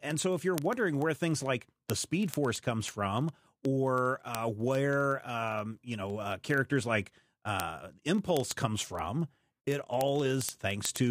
and so if you're wondering where things like the Speed Force comes from, or uh, where um, you know uh, characters like uh, Impulse comes from, it all is thanks to